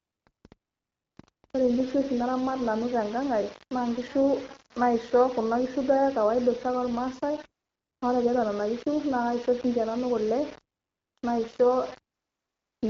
Ore nkishu oshi naramat nanu tenkang' ai, na nkishu naisho kuna kishu duo oshiake ekawaida oshiake ormaasai. Na ore tiatua nena kishu, na kaisho oshi nanu kule, naisho